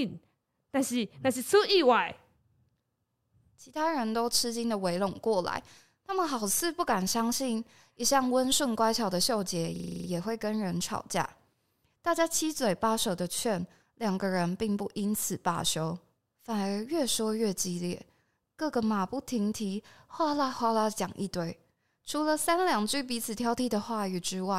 兴。但是，但是出意外，其他人都吃惊的围拢过来，他们好似不敢相信一向温顺乖巧的秀杰也会跟人吵架。大家七嘴八舌的劝，两个人并不因此罢休，反而越说越激烈，各个马不停蹄，哗啦哗啦讲一堆，除了三两句彼此挑剔的话语之外，